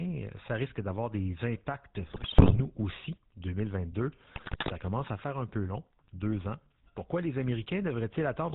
ça risque d'avoir des impacts sur nous aussi. 2022, ça commence à faire un peu long, deux ans. Pourquoi les Américains devraient-ils attendre